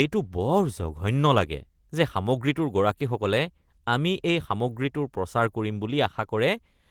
এইটো বৰ জঘন্য লাগে যে সামগ্ৰীটোৰ গৰাকীসকলে আমি এই সামগ্ৰীটোৰ প্ৰচাৰ কৰিম বুলি আশা কৰে